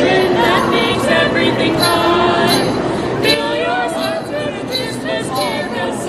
that makes everything right. Fill your heart through the Christmas cheer, cause